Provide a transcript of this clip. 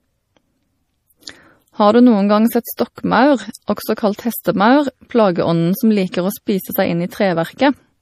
Har du noen gang sett stokkmaur, også kalt hestemaur, plageånden som liker å spise seg inn i treverket?